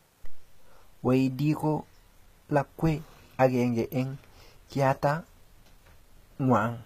Waidi ko lakwee akenge eng kiata ng'wang.